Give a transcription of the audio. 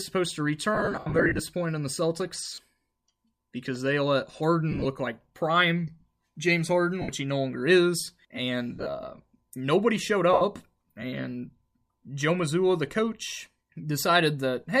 supposed to return. I'm very disappointed in the Celtics because they let Harden look like prime James Harden, which he no longer is. And uh, nobody showed up. And Joe Mazzulla, the coach, decided that, hey,